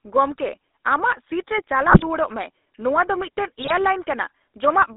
ᱜᱚᱢᱠᱮ, ᱟᱢᱟᱜ ᱥᱤᱴ ᱨᱮ ᱪᱟᱞᱟᱣ ᱨᱩᱣᱟᱹᱲᱚᱜ ᱢᱮ, ᱱᱚᱶᱟ ᱫᱚ ᱢᱤᱫᱴᱟᱝ ᱮᱭᱟᱨᱞᱟᱭᱤᱱ ᱠᱟᱱᱟ, ᱡᱚᱢᱟᱜ